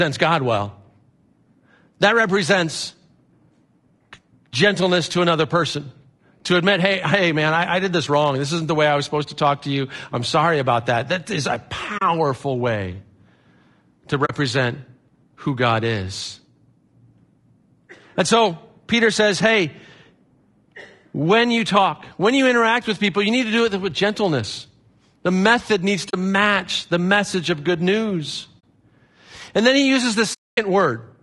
God well. That represents gentleness to another person. To admit, hey, hey, man, I, I did this wrong. This isn't the way I was supposed to talk to you. I'm sorry about that. That is a powerful way to represent who God is. And so Peter says, hey, when you talk, when you interact with people, you need to do it with gentleness. The method needs to match the message of good news. And then he uses this second word.